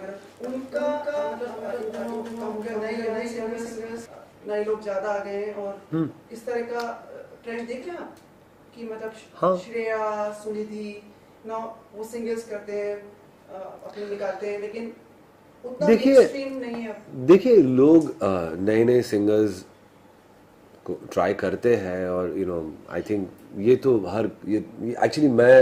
वगैरह उनका आ, मतलब इन दिनों कम हो गया नए यंग सिंगर्स नए लोग ज्यादा आ गए हैं और हम्म। इस तरह का ट्रेंड देख रहे आप कि मतलब हाँ। श्रेया सुनिधि ना वो सिंगर्स करते हैं अपने निकालते हैं लेकिन देखिए देखिए लोग नए नए सिंगर्स को ट्राई करते हैं और यू नो आई थिंक ये तो हर ये एक्चुअली मैं